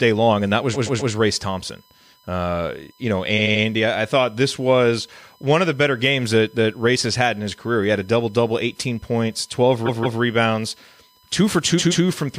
day long, and that was Race Thompson. Uh, you know, Andy, I, I, thought this was one of the better games that, that Race has had in his career. He had a double double, 18 points, 12 rebounds, two for two from